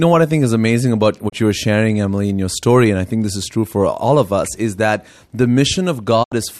know what I think is amazing about what you were sharing, Emily, in your story, and I think this is true for all of us, is that the mission of God is